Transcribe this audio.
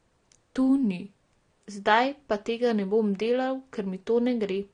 Tu ni: 'Zdaj pa tega ne bom delal, ker mi to ne gre.